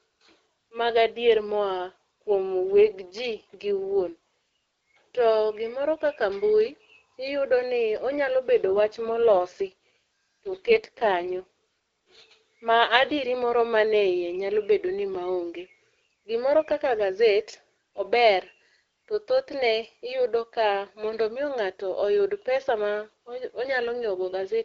mag adier ma oa kuom weg ji gi wuon. To gi moro kaka mbui iyudo ni onyalo bedo wach ma olosi to oket kanyo ma adieri moro ma ne iye nyalo bedo ni ma onge. Gi moro kaka gazet ober to thoth ne iyudo ka mondo mi ng'ato oyud pesa ma onyalo ngiewo gazet